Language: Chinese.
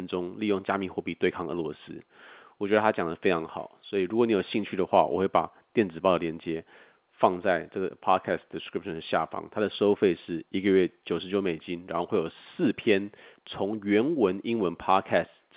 中利用加密货币对抗俄罗斯》。我觉得他讲的非常好，所以如果你有兴趣的话，我会把电子报的链接放在这个 Podcast description 的下方。它的收费是一个月九十九美金，然后会有四篇从原文英文 Podcast